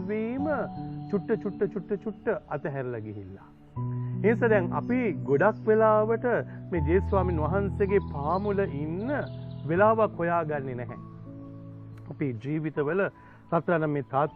වීම චුට්ට චුට්ට චුට්ට චුට්ට අතහැරලා ගිහිල්ලා. ඒස දැන් අපි ගොඩක් වෙලාවට මේ ජේස්වාමින් වහන්සේගේ පාමුල ඉන්න වෙලාවක් හොයාගන්නේ නැහැ. අපේ ජීවිතවල සතරනම් මේ තාත්තේ